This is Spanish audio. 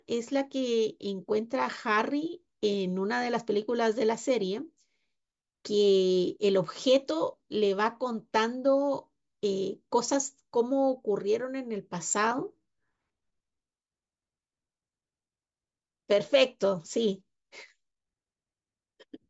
es la que encuentra Harry en una de las películas de la serie? que el objeto le va contando eh, cosas como ocurrieron en el pasado. Perfecto, sí.